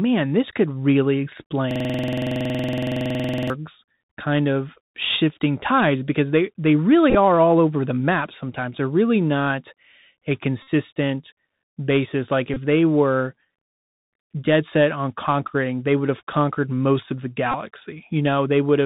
man, this could really explain Borgs kind of shifting tides because they they really are all over the map sometimes. They're really not a consistent basis. Like if they were dead set on conquering, they would have conquered most of the galaxy. You know, they would